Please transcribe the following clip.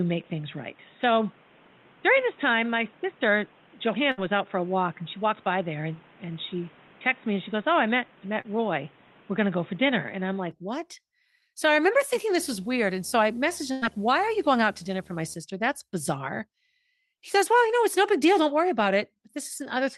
make things right. So during this time, my sister Johanna was out for a walk and she walked by there and, and she texts me and she goes, Oh, I met I met Roy. We're gonna go for dinner. And I'm like, What? So I remember thinking this was weird. And so I messaged him like, why are you going out to dinner for my sister? That's bizarre. He says, Well, you know, it's no big deal. Don't worry about it. But this is another thing